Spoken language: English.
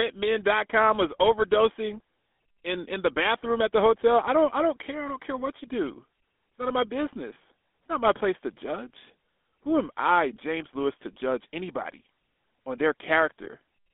rentmen.com was overdosing in in the bathroom at the hotel. I don't I don't care. I don't care what you do. It's none of my business. It's not my place to judge. Who am I, James Lewis, to judge anybody on their character?